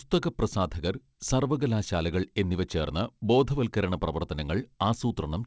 പുസ്തക പ്രസാധകർ സർവകലാശാലകൾ എന്നിവ ചേർന്ന് ബോധവത്കരണ പ്രവർത്തനങ്ങൾ ആസൂത്രണം